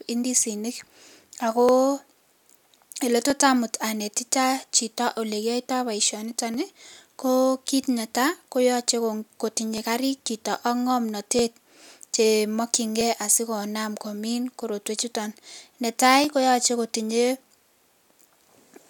indisinik ago eletot amuch anetitak Chito olekiyoito boishoni ton ko kit netai koyoche kotinye karit Chito ak ngomnotet Che mokingei asikonam komin korotwek chuton netai koyoche kotinye